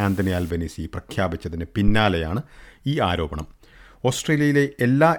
Antony Albanese പ്രഖ്യാപിച്ചതിന് പിന്നാലെയാണ് ഈ ആരോപണം ഓസ്ട്രേലിയയിലെ എല്ലാ